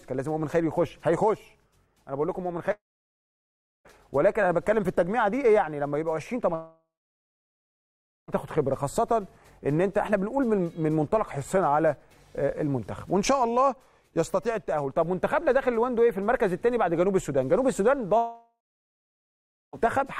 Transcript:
كان لازم مؤمن خيري يخش هيخش انا بقول لكم مؤمن خيري ولكن انا بتكلم في التجميعه دي ايه يعني لما يبقوا 20 طب ما تاخد خبره خاصه ان انت احنا بنقول من من منطلق حرصنا على آه، المنتخب وان شاء الله يستطيع التاهل طب منتخبنا داخل الويندو ايه في المركز الثاني بعد جنوب السودان جنوب السودان ضمن منتخب